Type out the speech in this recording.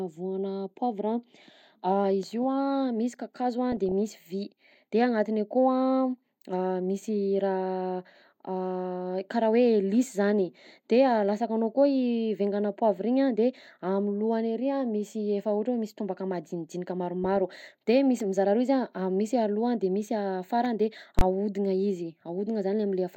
voanà poavra: izy io a misy kakazo a de misy vy; de agnatiny akao a misy raha karaha hoe helisy zany, de alasakanao akao i vaiganà poavra igny a de am'lohany ary a misy efa ohatra hoe tombaka madinidinika maromaro; de misy mizara roy izy a: misy aloha de misy afara, de ahodigna izy, ahodigna zany le am'le